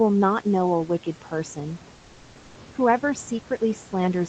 will not know a wicked person. Whoever secretly slanders